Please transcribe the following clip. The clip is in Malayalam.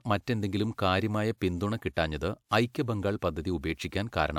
മറ്റെന്തെങ്കിലും കാര്യമായ പിന്തുണ കിട്ടാഞ്ഞത് ഐക്യബംഗാൾ പദ്ധതി ഉപേക്ഷിക്കാൻ കാരണമായി.